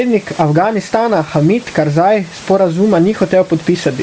predsednik Afganistana Hamid Karzaj sporazuma ni hotel podpisati.